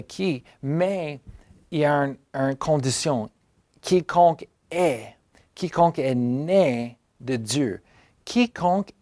qui, mais il y a une condition. Quiconque est, quiconque est né de Dieu. Quiconque